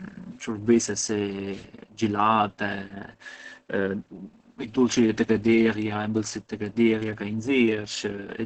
shurbise si xhilate, i dulci tek e diellj, embëlsirët tek e diellja ka i nxiersh e